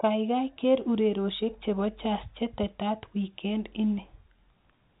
Gaigai ker urerioshek chebo jazz chetetat wikend ini